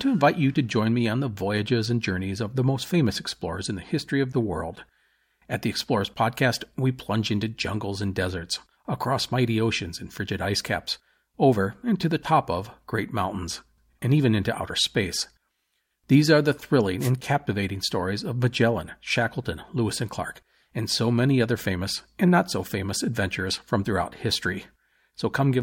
to invite you to join me on the voyages and journeys of the most famous explorers in the history of the world. At the Explorers Podcast, we plunge into jungles and deserts, across mighty oceans and frigid ice caps, over and to the top of great mountains, and even into outer space. These are the thrilling and captivating stories of Magellan, Shackleton, Lewis and Clark, and so many other famous and not so famous adventurers from throughout history. So come give